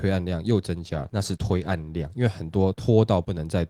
案量又增加了，那是推案量，因为很多拖到不能再